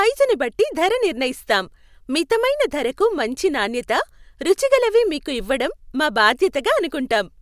సైజుని బట్టి ధర నిర్ణయిస్తాం. మితమైన ధరకు మంచి నాణ్యత, రుచిగలవి మీకు ఇవ్వడం మా బాధ్యతగా అనుకుంటాం .